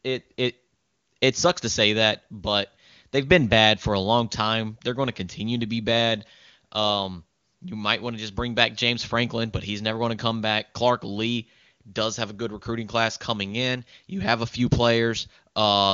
it it, it sucks to say that, but they've been bad for a long time. They're going to continue to be bad. Um, you might want to just bring back James Franklin, but he's never going to come back. Clark Lea does have a good recruiting class coming in. You have a few players. Uh,